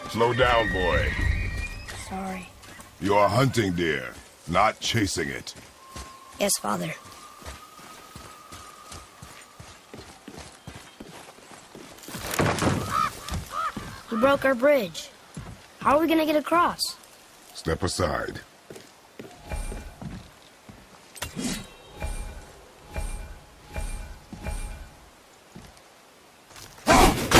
Slow down, boy. Sorry. You are hunting deer, not chasing it. Yes, father. broke our bridge. How are we gonna get across? Step aside.